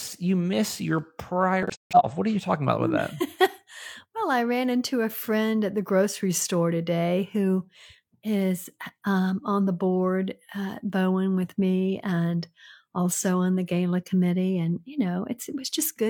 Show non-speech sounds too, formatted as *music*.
you miss your prior self. What are you talking about with that? *laughs* well, I ran into a friend at the grocery store today who is um, on the board at uh, Bowen with me and also on the gala committee. And you know, it's it was just good